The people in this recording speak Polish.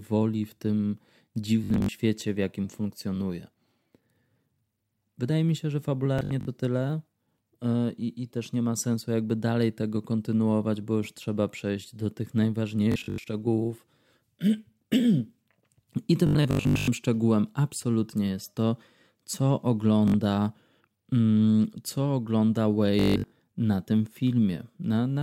niewoli w tym dziwnym świecie, w jakim funkcjonuje. Wydaje mi się, że fabularnie to tyle yy, i, i też nie ma sensu jakby dalej tego kontynuować, bo już trzeba przejść do tych najważniejszych szczegółów. I tym najważniejszym szczegółem absolutnie jest to, co ogląda, mm, co ogląda Wade na tym filmie. Na, na